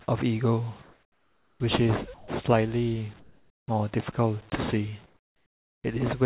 of ego, which is slightly more difficult to see. It is